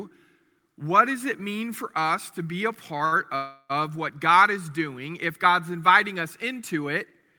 what does it mean for us to be a part of what God is doing if God's inviting us into it,